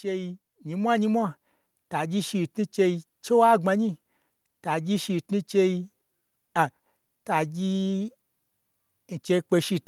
chei nyimwa nyimwa, tagyi shitnu chei chiwagbmanyi, tagyi shitnu cheia, tagyi n chei kpe shi